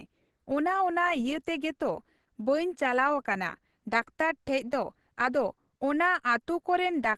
ᱚᱱᱟ ᱚᱱᱟ ᱤᱭᱟᱹ ᱛᱮᱜᱮ ᱛᱚ ᱵᱟᱹᱧ ᱪᱟᱞᱟᱣ ᱟᱠᱟᱱᱟ ᱰᱟᱠᱛᱟᱨ ᱴᱷᱮᱡᱫᱚ ᱟᱫᱚ ᱚᱱᱟ ᱟᱹᱛᱩ ᱠᱚᱨᱮᱱ